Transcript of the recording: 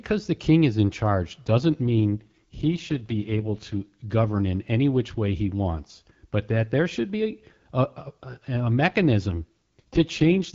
because the king is in charge doesn't mean he should be able to govern in any which way he wants, but that there should be a, a, a, a mechanism to change